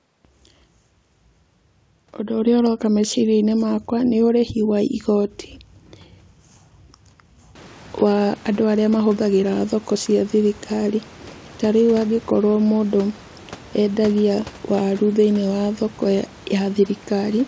Ũndũ ũrĩa ũroka meciria-inĩ makwa nĩ ũrĩhi wa igoti wa andũ arĩa mahũthagĩra thoko cia thirikari. Ta rĩu angĩkkorwo mũndũ endagia waru thĩiniĩ wa thirikari,